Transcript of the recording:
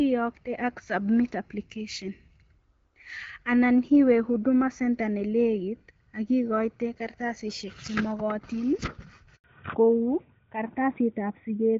iyakte submit application anan iwe huduma center nemiten nekit akikaiete kartasishek chemakatin Kou kartasit ab siket